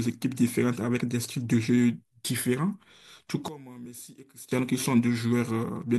équipes différentes avec des styles de jeu différents, tout comme euh, Messi et Cristiano qui sont deux joueurs euh, bien